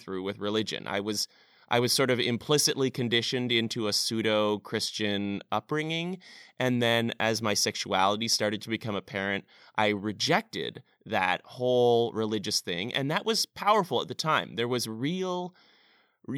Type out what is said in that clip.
through with religion. I was I was sort of implicitly conditioned into a pseudo Christian upbringing. And then as my sexuality started to become apparent, I rejected that whole religious thing. And that was powerful at the time. There was real